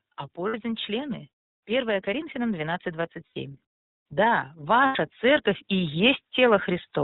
а порознь — члены». 1 Коринфянам 12:27. Да, ваша церковь и есть тело Христова.